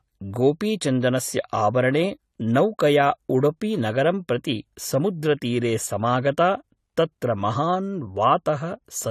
गोपीचन्दनस्य आवरणे नौकया उडुपिनगरं प्रति समुद्रतीरे समागता तत्र महान् वातः